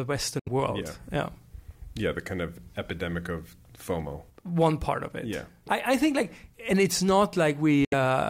Western world. Yeah. Yeah, yeah the kind of epidemic of FOMO one part of it. Yeah. I, I think like, and it's not like we uh,